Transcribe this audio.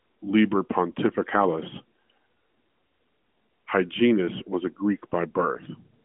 "Liber Pontificalis", Hyginus was a Greek by birth.